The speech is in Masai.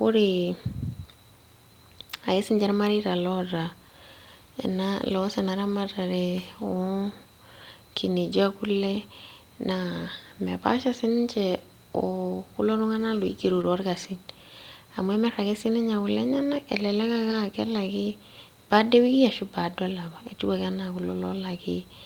ore ake sininche irmareita loota ena loos ena ramatare onkinejik ekule naa mepaasha oh kuna tung'anak loigero torkasin amu emirr ake sininye kule enyenak elelek ake aa kelaki baada ewiki ashu baada olapa etiu ake enaa kulo lolaki